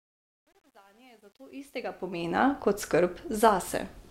Skrb zanje je zato istega pomena kot skrb zase.